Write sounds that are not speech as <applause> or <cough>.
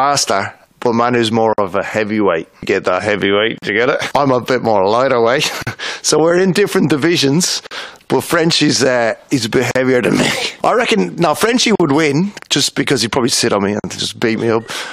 faster. But Manu's more of a heavyweight. get that heavyweight, you get it? I'm a bit more lighter weight. <laughs> so we're in different divisions, but Frenchie's uh, he's a bit heavier than me. I reckon now Frenchie would win just because he'd probably sit on me and just beat me up.